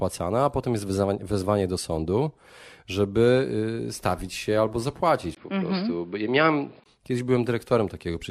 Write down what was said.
a potem jest wezwanie do sądu, żeby y, stawić się albo zapłacić po mhm. prostu. Ja miałem, kiedyś byłem dyrektorem takiego